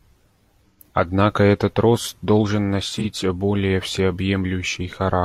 Однако этот рост должен носить более всеобъемлющий